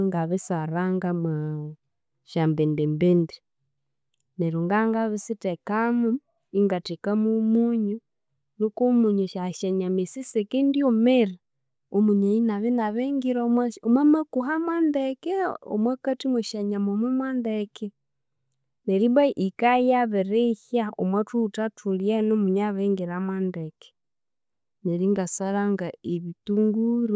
ingabisaranga mwa syambindi mbindi, neryo ngabya ingabisithekamu, ingatheka mw'omunyo nuko omunyu esya esyanyama esi ahasikendyumira, omunyu oyu inabya inabiringira omo makuha mwandeke omwa kathi mw'esyanyama omu mwandeke, neryo ibbwa yikabya yabirihya omwa thughutha thulya, n'omunyu inabiringira mwandeke, neryo ingasaranga ebitunguru